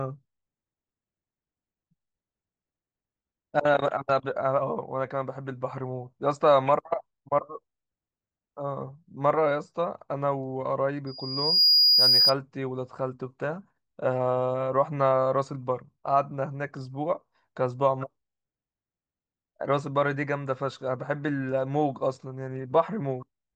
آه. انا انا أنا- أه، وانا كمان بحب البحر موت يا اسطى مره مره اه مره يا اسطى انا وقرايبي كلهم يعني خالتي ولاد خالتي وبتاع آه رحنا راس البر قعدنا هناك اسبوع كاسبوع م- راس البر دي جامده فشخ انا بحب الموج اصلا يعني بحر موج